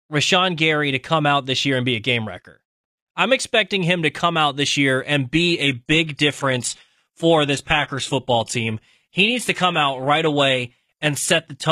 Rashan Gary to come out this year and be a game wrecker. I'm expecting him to come out this year and be a big difference for this Packers football team. He needs to come out right away and set the